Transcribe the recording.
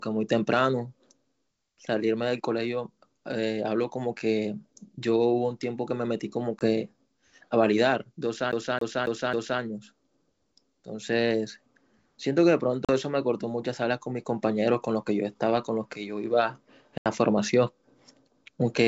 que muy temprano, salirme del colegio, eh, hablo como que yo hubo un tiempo que me metí como que a validar dos años Entonces, siento que de pronto eso me cortó muchas alas con mis compañeros, con los que yo estaba, con los que yo iba en la formación. Aunque